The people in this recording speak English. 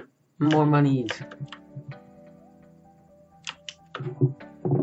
More monies.